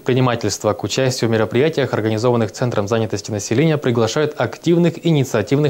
предпринимательства. К участию в мероприятиях, организованных Центром занятости населения, приглашают активных, инициативных